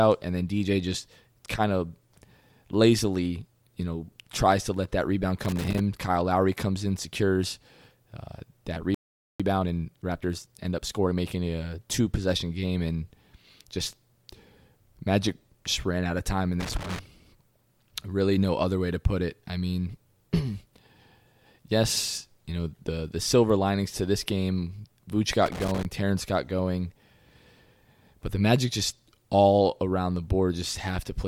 out, and then DJ just kind of lazily, you know, tries to let that rebound come to him. Kyle Lowry comes in, secures uh, that rebound, and Raptors end up scoring, making a two possession game. And just Magic just ran out of time in this one really no other way to put it. I mean, yes, you know the the silver linings to this game. Vooch got going, Terrence got going, but the Magic just all around the board just have to play